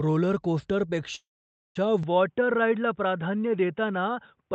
रोलरकोस्टरपेक्षा water राइडला प्राधान्य देताना पहिल्यांदाच बघतोय